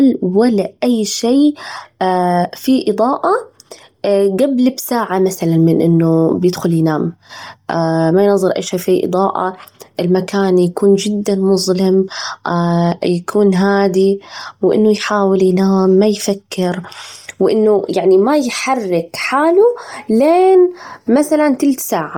ولا أي شيء في إضاءة جبل بساعة مثلاً من أنه بيدخل ينام، ما يناظر أي شيء في إضاءة، والمكان يكون جداً مظلم، يكون هادي، وإنه يحاول ينام ما يفكر، وإنه يعني ما يحرك حاله لين مثلاً تلت ساعة